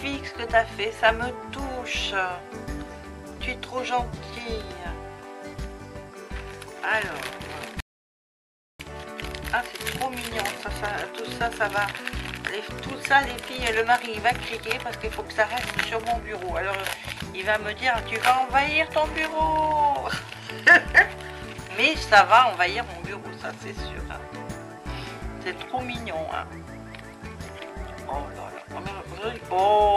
ce que tu as fait, ça me touche. Tu es trop gentille. Alors. Ah, c'est trop mignon, tout ça, ça va tout ça, les filles, le mari, il va crier parce qu'il faut que ça reste sur mon bureau. Alors, il va me dire, tu vas envahir ton bureau. Mais ça va envahir mon bureau, ça c'est sûr. Hein. C'est trop mignon. Hein. Oh là là. Oh,